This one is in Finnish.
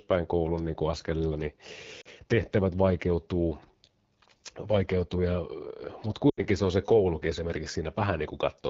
koulun niin askelilla, niin tehtävät vaikeutuu, vaikeutuu ja, mutta kuitenkin se on se koulukin esimerkiksi siinä vähän niin kuin katsoo